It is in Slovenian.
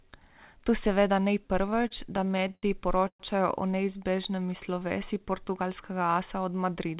To seveda ni prvič, da mediji poročajo o neizbežnem slovesu portugalskega asa od Madrida.